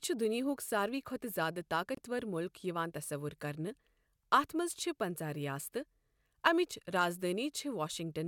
چھُ دنیاہُک ساروٕے کھۄتہٕ زیٛادٕ طاقتور مُلُکھ یِوان تصور کرنہٕ۔ اَتھ مَنٛز چَھے پنٛژاہ ریاستہٕ۔ ایمؠچ راز دٲنؠ چَھے وَاشِنٛگٹَن